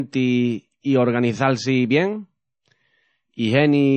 aparenti i organiçal-si bien, igieni